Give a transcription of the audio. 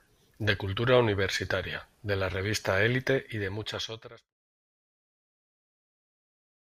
De Cultura Universitaria, de la revista Elite y de muchas otras publicaciones periódicas.